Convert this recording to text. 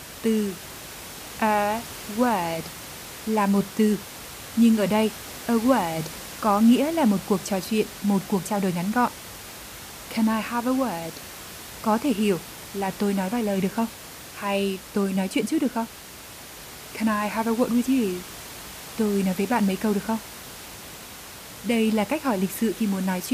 từ. A word là một từ, nhưng ở đây a word có nghĩa là một cuộc trò chuyện, một cuộc trao đổi ngắn gọn. Can I have a word? Có thể hiểu là tôi nói vài lời được không? Hay tôi nói chuyện chút được không? Can I have a word with you? Tôi nói với bạn mấy câu được không? Đây là cách hỏi lịch sự khi muốn nói chuyện